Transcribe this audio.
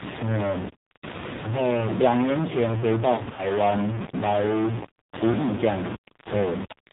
嗯，然后两年前回到台湾来服役这样，对。